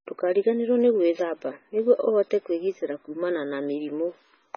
Ndũkariganĩrũo nĩ gwĩthamba nĩguo ũhote kwĩgitĩra kuumana na mĩrimũ.